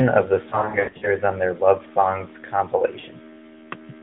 of the song appears on their "Love Songs" compilation.